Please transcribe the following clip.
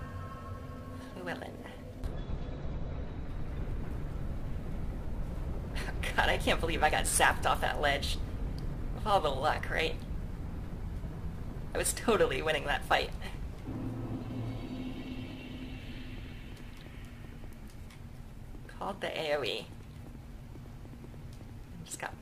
Llewellyn. Oh, God, I can't believe I got zapped off that ledge. With all the luck, right? I was totally winning that fight. called the AoE. Just got